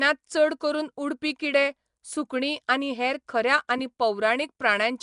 चड करून उडपी किडे, सुकणीं आनी हेर खऱ्या आनी पौराणीक प्राण्यांचें